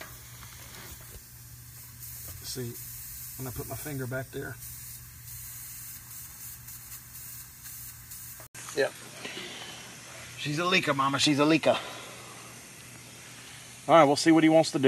see when I put my finger back there yep she's a leaker mama she's a leaker all right we'll see what he wants to